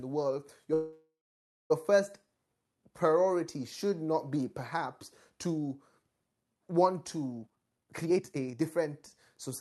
the world, your first priority should not be perhaps to want to create a different